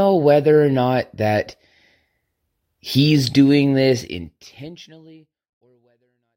know whether or not that he's doing this intentionally or whether or not